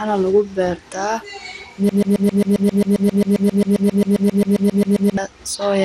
lagu beerta miraha soya ga.